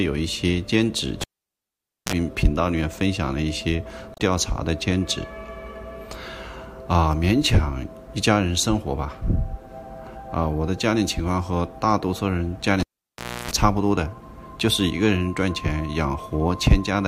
有一些兼职，频频道里面分享了一些调查的兼职，啊，勉强一家人生活吧，啊，我的家庭情况和大多数人家庭差不多的，就是一个人赚钱养活全家的